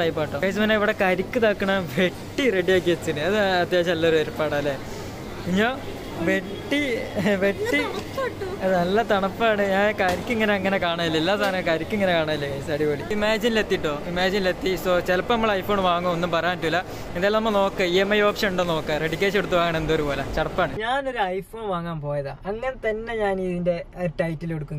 type ആട്ടോ guys പിന്നെ ഇവിടെ കരിക്ക് താക്കണ വെട്ടി റെഡിയാക്കി വെച്ചിന് അത് അത്യാവശ്യം നല്ലൊരു ഏർപ്പാടാണ് അല്ലേ ഇഞ്ഞോ വെട്ടി വെട്ടി നല്ല തണുപ്പാണ് ഞാൻ കരിക്ക് ഇങ്ങനെ അങ്ങനെ കാണലില്ല എല്ലാ സാധനവും കരിക്ക് ഇങ്ങനെ കാണലില്ല അടിപൊളി ഇമാജിനിലെത്തിട്ടോ ഇമാജിനിലെത്തി സോ ചിലപ്പോൾ നമ്മൾ ഐഫോൺ വാങ്ങും ഒന്നും പറയാൻ പറ്റില്ല എന്തായാലും നമ്മൾ നോക്കുക ഇ എം ഐ ഓപ്ഷൻ ഉണ്ടോ നോക്കുക റെഡി ക്യാഷ് എടുത്ത് വാങ്ങണം എന്തോ പോലെ ചടപ്പാണ് ഞാനൊരു ഐഫോൺ വാങ്ങാൻ പോയതാ അങ്ങനെ തന്നെ ഞാൻ ഇതിന്റെ ടൈറ്റിൽ എടുക്കും